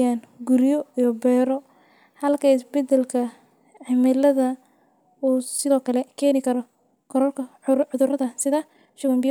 guryo iyo beero, halka isbeddelka cimilada uu sidoo kale keeni karo kororka cudurrada sida shuban-biyoodka